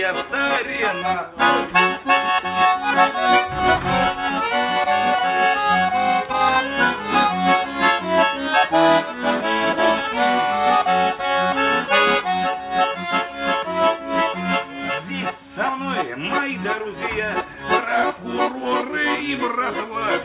старина! Здесь со мной мои друзья, прокуроры и братва,